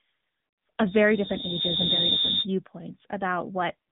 of very different ages and very different viewpoints about what